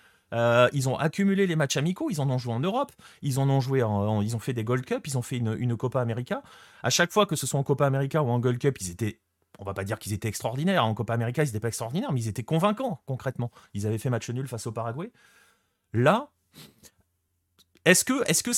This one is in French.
Euh, ils ont accumulé les matchs amicaux, ils en ont joué en Europe, ils en ont joué, ils ont fait des Gold Cup, ils ont fait une, Copa América. À chaque fois que ce soit en Copa América ou en Gold Cup, ils étaient on va pas dire qu'ils étaient extraordinaires. Hein, en Copa América, ils n'étaient pas extraordinaires, mais ils étaient convaincants, concrètement. Ils avaient fait match nul face au Paraguay. Là, est-ce que, est que